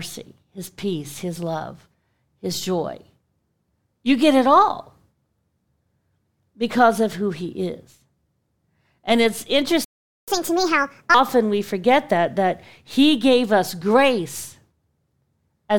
mercy, his peace, his love, his joy. You get it all because of who he is. And it's interesting to me how often we forget that, that he gave us grace as